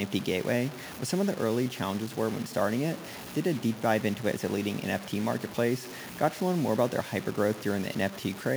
Nifty Gateway, what some of the early challenges were when starting it, did a deep dive into it as a leading NFT marketplace, got to learn more about their hypergrowth during the NFT